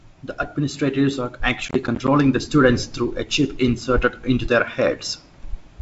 The administrators are actually controlling the students through a chip inserted into their heads.